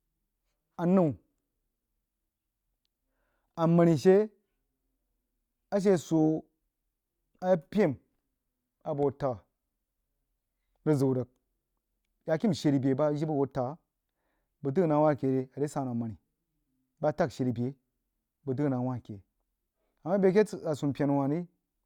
anəu, amani she a she swoh apəim a bəg hoh tagha rig ziu rig yakin sheri beh bah a jibə hoh tagha bəg dagha nah wahkeh a re sannu amani bah tag sheri beh bəg dəg nah wahleh a mah bəi akeh a sumpyena wah rí